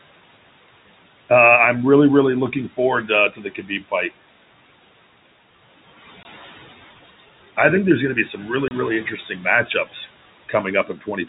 uh, I'm really, really looking forward uh, to the Khabib fight. I think there's going to be some really, really interesting matchups coming up in